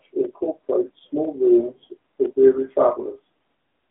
incorporate small rooms for weary travelers.